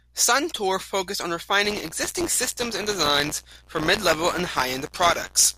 SunTour focused on refining existing systems and designs for mid-level and high-end products.